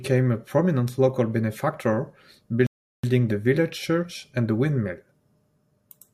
became a prominent local benefactor, building the village church and the windmill.